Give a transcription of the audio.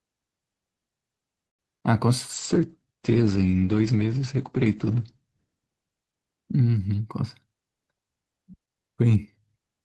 Ah, com certeza, em dois meses recuperei tudo. Uhum, com, cer- Sim,